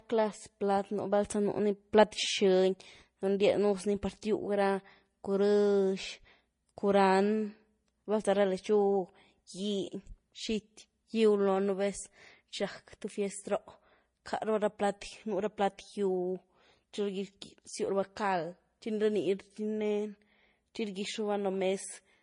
clazy plat nu’, val za nuny plat nxyn, usni par tywg ra curyëx, curand, val za’ra lechug, giny, xity, gyw lony nu’ vez, chi rac th fiest roh’, rcaa rava ra plat, nu’ ra plat gyw, txi ry rzyú raba cald, chi rani rynen, txi rgyx raba ni loo mez,